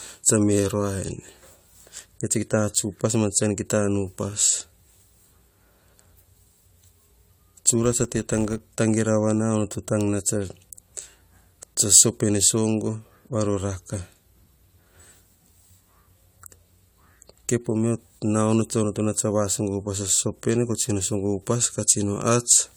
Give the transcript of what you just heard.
tsa merua ene, ki ta ats upas ge eyian ki ta an upas. Tsura tsa tangeravana onoto na tsa sosopene songo, varo raka. Kepo na ona onoto tsa va song upas a sosopene, katsi song upas katsi no ats